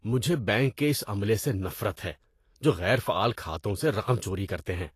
مجھے بینک کے اس عملے سے نفرت ہے جو غیر فعال کھاتوں سے رقم چوری کرتے ہیں۔